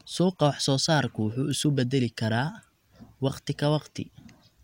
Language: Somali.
Suuqa wax-soo-saarku wuu is beddeli karaa waqti ka waqti.